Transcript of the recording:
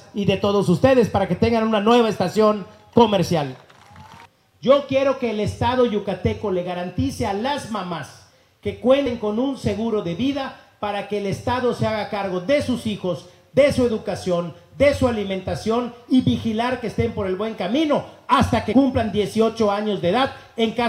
y de todos ustedes para que tengan una nueva estación comercial. Yo quiero que el Estado yucateco le garantice a las mamás que cuenten con un seguro de vida para que el Estado se haga cargo de sus hijos, de su educación, de su alimentación y vigilar que estén por el buen camino hasta que cumplan 18 años de edad en caso